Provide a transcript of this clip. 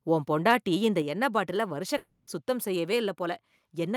உன் பொண்டாட்டி, இந்த எண்ணெய் பாட்டிலை வருஷக்கணக்கா சுத்தம் செய்யவேயில்ல போல...